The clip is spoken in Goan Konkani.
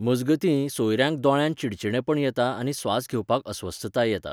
मजगतीं, सोयऱ्यांक दोळ्यांत चिडचिडेपण येता आनी स्वास घेवपाक अस्वस्थताय येता.